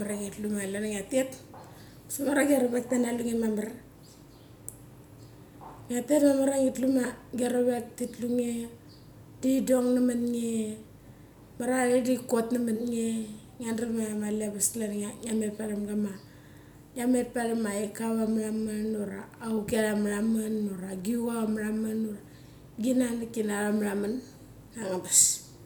klan ia ngia tet, angabas mamar ia gia rovek tina lunge mamar. Ngia da mamar ia ngitulu giarovek thi tlu nge, thi dong namat nge. Mamar ia are da thi chot namat nge. Ngia ia angabas. ali ngia met varam ma aika, ura auki at meraman, gicha ava meraman, ura ginanak kina arara meraman angabas.